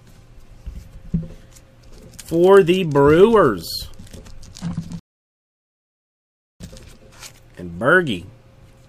For the Brewers and Bergie.